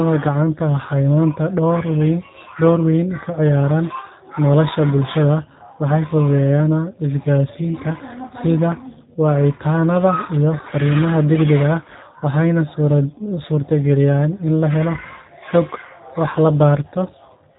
gacanta waa aalad muhiim ah maadaama uu door weyn ka ciyaaro nolosha bulshada casriga ah. Waxay si weyn u fududeeyaan isgaarsiinta, sida wicitaannada iyo farriimaha degdega ah. Taleefannada casriga ah sidoo kale waxay bixiyaan fursado badan oo